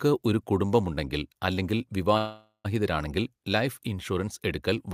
ഒരു കുടുംബമുണ്ടെങ്കിൽ അല്ലെങ്കിൽ വിവാഹിതരാണെങ്കിൽ ലൈഫ് ഇൻഷുറൻസ് എടുക്കൽ